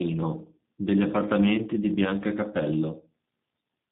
Camino" degli appartamenti di Bianca Cappello.